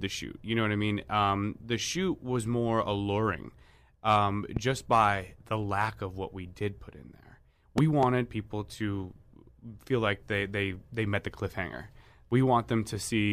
the shoot. You know what I mean? Um, the shoot was more alluring, um, just by the lack of what we did put in there. We wanted people to feel like they they they met the cliffhanger. We want them to see